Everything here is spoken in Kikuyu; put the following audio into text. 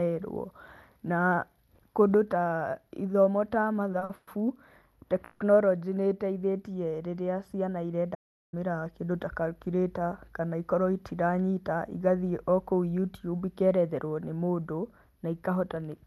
arerwo. Na kũndũ ta, ithomo ta mathabu, tekinoronjĩ nĩ ĩteithĩtie rĩrĩa ciana irenda gũtũmĩra kĩndũ ta calculator kana ikorwo itiranyita igathiĩ o kũu Youtube ikeretherwo nĩ mũndũ na ikahota